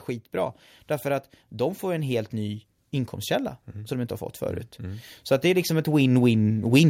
skitbra, därför att de får en helt ny inkomstkälla mm. som de inte har fått förut. Mm. Så att det är liksom ett win-win-win